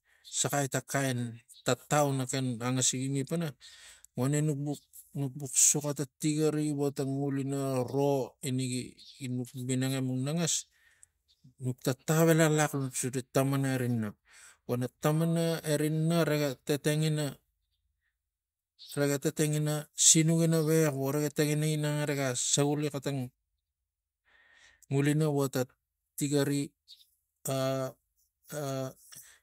saxai ta kain tatau nak ken angasigimi pana vo neng nuk bux nuk bux soxo ta tigari vo ta ngulina vo ina gi- gi bux minang emuk nagas nuk tatau elaxlax suta tanana eri na vona tamanaeri na rega tetengina rega tetengina sinuk inavek vo rega xexengina inang a rega saguli xetang ngulina vota tigari